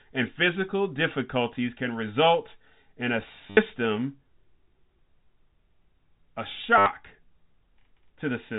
and physical difficulties can result in a system, a shock to the